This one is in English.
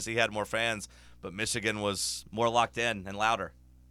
had more fans, but Michigan was more locked in and louder.